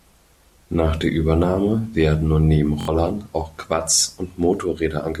Nach der Übernahme werden nun neben Rollern auch Quads und Motorräder